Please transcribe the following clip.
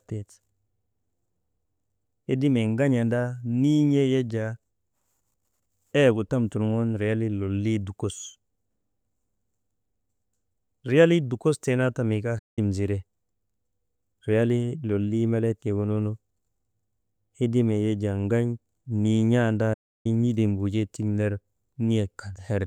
tee ti, hedimee ŋan̰andaa niin̰ee yak jaa eyegu tam turŋoonu riyalii lolii dukostee naa ta mii kaa hedim zire, riyalii lolii melee tiigununu, hedimee yak jaa ŋan nin̰aandaa n̰ilii mbuujee tiŋ ner niyek kan her